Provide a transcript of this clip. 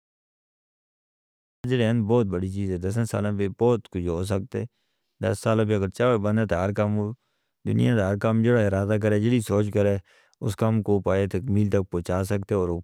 جڑے ہیں، بہت بڑی چیز ہے۔ دس سالاں میں بہت کچھ ہو سکتے۔ دس سالاں بھی اگر چاہو بندہ تیار کام ہو، دنیا دا ہر کام جوڑا ارادہ کرے، جڑی سوچ کرے، اس کام کو پایہ تکمیل تک پہنچا سکتے اور وہ